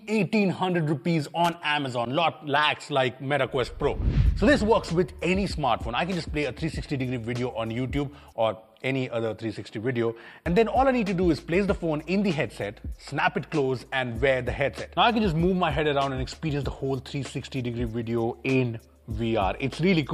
1800 rupees on Amazon, lot lags like MetaQuest Pro. So this works with any smartphone. I can just play a 360 degree video on YouTube or any other 360 video. And then all I need to do is place the phone in the headset, snap it close and wear the headset. Now I can just move my head around and experience the whole 360 degree video in VR. It's really